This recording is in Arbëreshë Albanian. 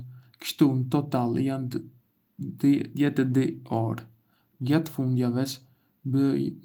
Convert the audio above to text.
Kështu, ndë total, jandë dhjetë e di orë. Gjatë fundjavës, bëj